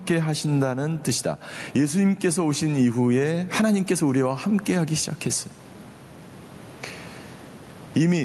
하신다는 뜻이다. 예수님께서 오신 이후에 하나님께서 우리와 함께 하기 시작했어요. 이미